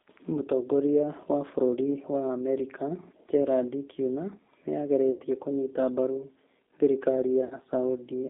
Mũtongoria wa bũrũri wa Amerika Gerald Kiuna nĩ ageretie kũnyita mbaru thirikari ya Saudi